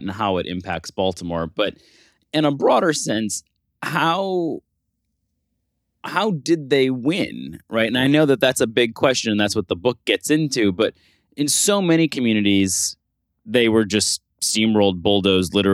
and how it impacts Baltimore. But in a broader sense, how how did they win? Right. And I know that that's a big question and that's what the book gets into. But in so many communities, they were just steamrolled, bulldozed